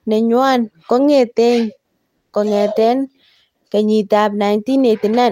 nenywo kong'etegei kengit ab 1989